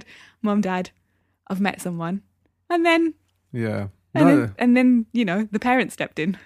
"Mom, Dad, I've met someone. And then. Yeah. No. And, then, and then, you know, the parents stepped in.